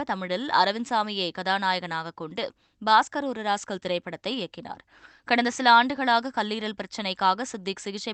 தமிழில் அரவிந்த் சாமியை கதாநாயகனாக கொண்டு பாஸ்கர் ஒரு ராஸ்கல் திரைப்படத்தை இயக்கினார் கடந்த சில ஆண்டுகளாக கல்லீரல் பிரச்சினைக்காக சித்திக் சிகிச்சை